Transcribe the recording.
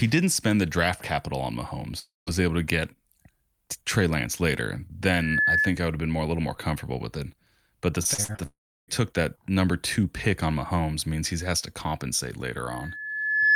he didn't spend the draft capital on Mahomes was able to get Trey Lance later, then I think I would have been more a little more comfortable with it. But the Fair. the took that number two pick on Mahomes means he has to compensate later on,